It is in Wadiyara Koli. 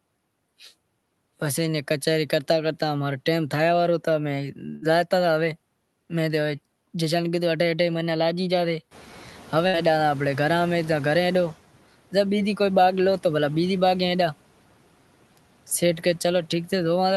ایئں کچہری کرے پسے ٹیم تھاتو ارہو پسے امیں زاتا ریا میں کہیو اڈھائی اڈھائی مہینا لاگی گیا ہوے گھریں ہالو، بیزی کوئی باغ لو تو بیزی باغ ہالاں، سیٹھ کہے ٹھیک سے زو